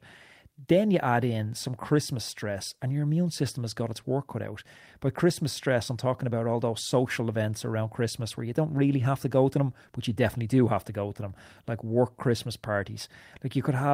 Then you add in some Christmas stress, and your immune system has got its work cut out. By Christmas stress, I'm talking about all those social events around Christmas where you don't really have to go to them, but you definitely do have to go to them, like work Christmas parties. Like you could have